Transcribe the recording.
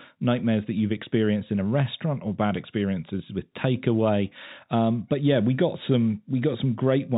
nightmares that you've experienced in a restaurant or bad experiences with takeaway. Um, but yeah, we got some we got some great